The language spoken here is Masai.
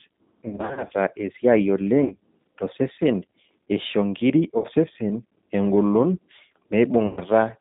inaata esiai oleng tosesen isho nkiri osesen egolon meibungata